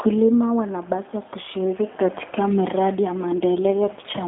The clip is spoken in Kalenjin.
Wakulima wanapaswa kushiriki katika miradi ya maendeleo ya kijamii.